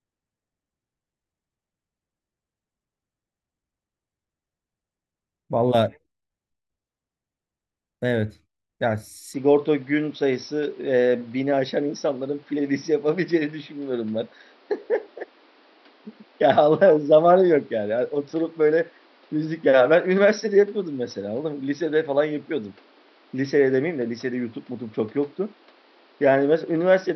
Vallahi evet. Ya sigorta gün sayısı e, bini aşan insanların playlist yapabileceğini düşünmüyorum ben. Ya Allah zamanı yok yani. Yani Oturup böyle müzik ya. Ben üniversitede yapıyordum mesela. Oğlum lisede falan yapıyordum. Lisede demeyeyim de lisede YouTube mutum çok yoktu. Yani mesela üniversitede